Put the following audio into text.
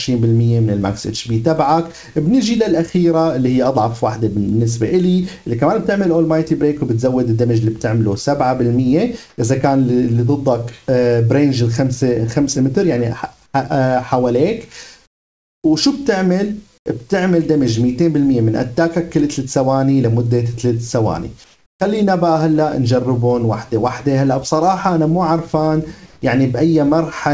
20% من الماكس اتش بي تبعك بنيجي للاخيره اللي هي اضعف وحده بالنسبه الي اللي كمان بتعمل اول مايتي بريك وبتزود الدمج اللي بتعمله 7% اذا كان اللي ضدك برينج ال 5 5 متر يعني آه، حواليك وشو بتعمل بتعمل دمج 200% من اتاكك كل 3 ثواني لمده 3 ثواني خلينا بقى هلا نجربهم وحده وحده هلا بصراحه انا مو عرفان يعني باي مرحله